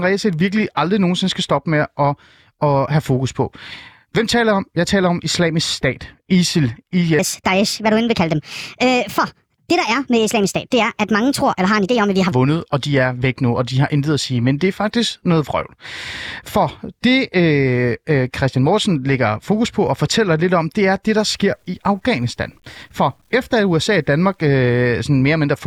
reelt set virkelig aldrig nogensinde skal stoppe med at at have fokus på. Hvem taler om? Jeg taler om islamisk stat, ISIL, IS, Daesh, hvad du end vil kalde dem. Øh, for det, der er med islamisk stat, det er, at mange tror eller har en idé om, at vi har vundet, og de er væk nu, og de har intet at sige. Men det er faktisk noget vrøvl. For det, øh, øh Christian Morsen lægger fokus på og fortæller lidt om, det er det, der sker i Afghanistan. For efter at USA og Danmark øh, sådan mere eller mindre